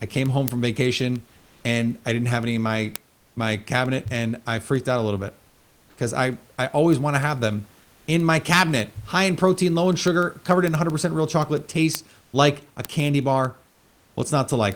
I came home from vacation and I didn't have any in my my cabinet and I freaked out a little bit because I I always want to have them in my cabinet. High in protein, low in sugar, covered in 100% real chocolate, taste like a candy bar. What's not to like?